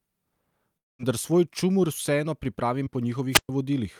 Vendar svoj čumur vseeno pripravim po njihovih navodilih.